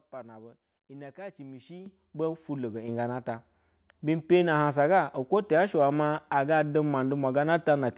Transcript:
bapama bu ine haa zimi dhaga baoama bu ine haa zimi shiba fu lugo in gwan ata be peni ehanrsa go ho tiyashɛ a ga duma dumua gata na aka